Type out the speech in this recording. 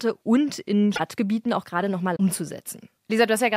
und in Stadtgebieten auch gerade noch mal umzusetzen. Lisa, du hast ja gerade